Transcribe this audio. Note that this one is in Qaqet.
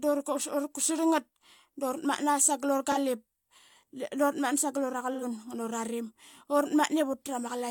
dura kutsarl ngat durat matna sagal ura galip. durat matna sagal ura qalun ngan ura rim. Urat matna ip utra ma